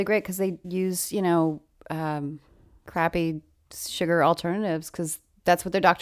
great because they use you know um, crappy sugar alternatives because that's what their doctors